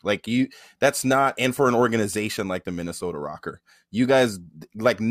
like you that's not and for an organization like the minnesota ROKKR you guys like